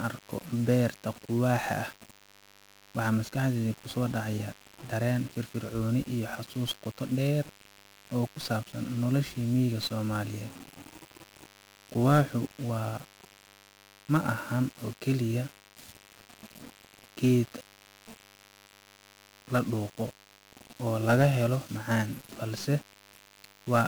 arko berta quwaxa ah waxa, maskaxdeydha kuso dacayo dareen iyo fir fircooni xusus qoto deer oo kusabsan nolosha miiga somaliyed quwaaxu waa ma ahan oo kaliya geed laduuqo oo lagahelo macaan balse waa